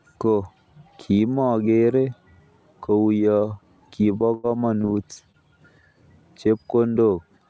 ko kimokere kou yo kibo komonut chepkondok